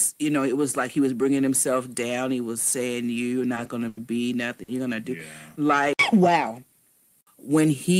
you know, it was like he was bringing himself down. He was saying, You're not going to be nothing. You're going to do. Yeah. Like, wow. When